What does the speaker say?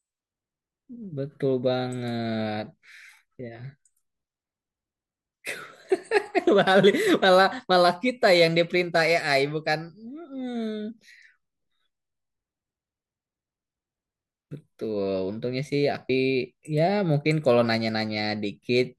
betul banget. Ya. Malah malah malah kita yang diperintah AI bukan. Mm-mm. Betul, untungnya sih aku ya mungkin kalau nanya-nanya dikit,